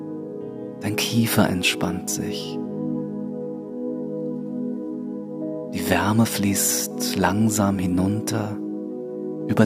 Dein Kiefer entspannt sich. Die Wärme fließt langsam hinunter über